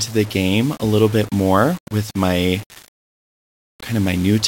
the game a little bit more with my kind of my new